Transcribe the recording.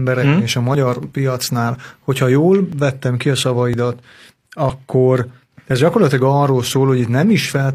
emberek hmm. és a magyar piacnál. Hogyha jól vettem ki a szavaidat, akkor ez gyakorlatilag arról szól, hogy itt nem is